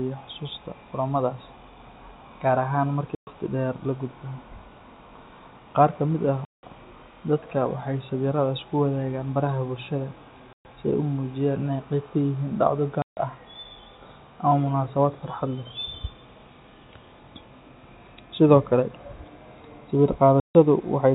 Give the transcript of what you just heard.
celiya xusuusta kulamadaas, gaar ahaan marka wakhti dheer la gudbo. Qaar ka mid ah dadka waxay sawiradaas ku wadaagaan baraha bulshada si ay u muujiyaan in ay qayb ka yihiin dhacdo gaar ah ama munaasabad farxad leh. Sidoo kale, sawir qaadashadu waxay